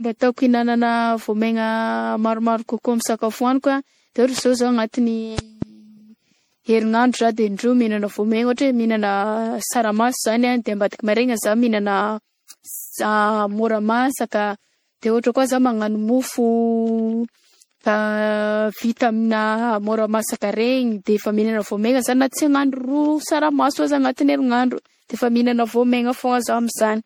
Fomba ataoko ignanana vaomaina maromaro kôkôa amin'ny sakafo hohagniko a de ôhatra zao za agnatin'ny herignandro de in-droa mihignana vaomaigna ôhatra hoe mihignana saramaso zany a de ambadiky maraigna za mihignana s- za raha môra masaka de ôhatra kô zah magnano mofo vita aminà mora masaka regny de fa mihignana voamaigna zagny na sy agnano ro saramaso aza agnaty herinandro de efa mihignana vaomaigna foagna za amizany.